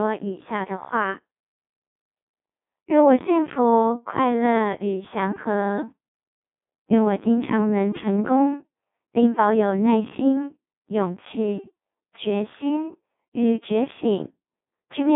以下的话。愿我幸福、快乐与祥和。愿我经常能成功，并保有耐心、勇气、决心与觉醒，去